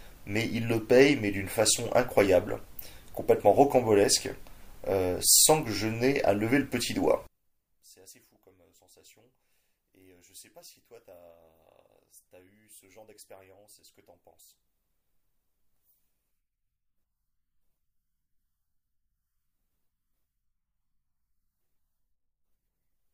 mais il le paye, mais d'une façon incroyable, complètement rocambolesque, euh, sans que je n'aie à lever le petit doigt. C'est assez fou comme euh, sensation, et euh, je sais pas si toi t'as t'as eu ce genre d'expérience, et ce que t'en penses.